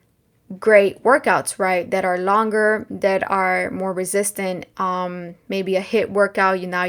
great workouts, right? That are longer, that are more resistant. Um, maybe a HIIT workout, you now